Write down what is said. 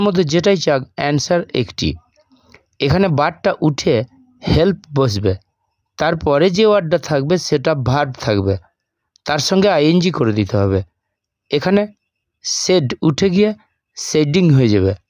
মধ্যে যেটাই চাক অ্যান্সার একটি এখানে বাটটা উঠে হেল্প বসবে তারপরে যে ওয়ার্ডটা থাকবে সেটা ভার্ব থাকবে তার সঙ্গে আইএনজি করে দিতে হবে এখানে শেড উঠে গিয়ে শেডিং হয়ে যাবে